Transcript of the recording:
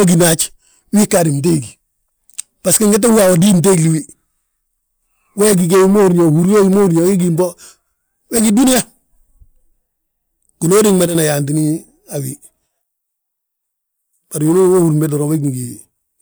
ma gini haj, wii ggaadi bteegi. Basgo ngette wa awodi hi nteegli wi, we gi ge, gihúri ye wi ma húrin yaa we gí mbo, we gí dúniyaa. Giloodi gmadana yaantina a wi, bari winooni we húrim be a wi be gí